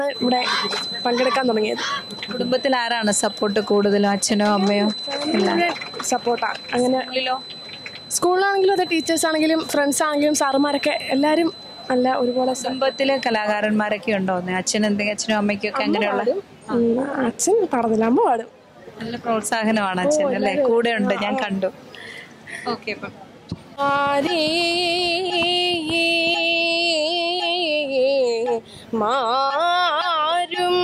ഇവിടെ പങ്കെടുക്കാൻ തുടങ്ങിയത് കുടുംബത്തിൽ ആരാണ് സപ്പോർട്ട് കൂടുതലും അച്ഛനോ അമ്മയോ സപ്പോർട്ടാണ് അങ്ങനെ സ്കൂളിലാണെങ്കിലും അതെ ടീച്ചേഴ്സ് ആണെങ്കിലും ഫ്രണ്ട്സ് ആണെങ്കിലും സാറുമാരൊക്കെ എല്ലാവരും നല്ല ഒരുപോലെ കുടുംബത്തിലെ കലാകാരന്മാരൊക്കെ ഉണ്ടോ അച്ഛൻ എന്തെങ്കിലും അച്ഛനും അമ്മയ്ക്കൊക്കെ അങ്ങനെയുള്ള അച്ഛൻ പറഞ്ഞില്ല അമ്മ പാടും നല്ല പ്രോത്സാഹനമാണ് അച്ഛൻ അല്ലേ കൂടെ ഉണ്ട് ഞാൻ കണ്ടു ഓക്കെ അപ്പം മാറും